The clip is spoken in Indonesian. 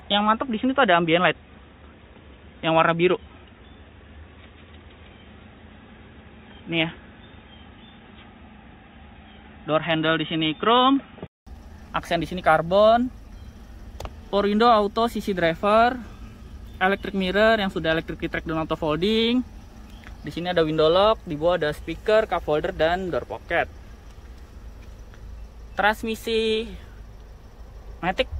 yang mantap di sini tuh ada ambient light yang warna biru nih ya door handle di sini chrome aksen di sini karbon power window auto sisi driver electric mirror yang sudah electric key track dan auto folding di sini ada window lock di bawah ada speaker cup holder dan door pocket transmisi matic